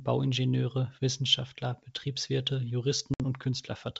Bauingenieure, Wissenschaftler, Betriebswirte, Juristen und Künstler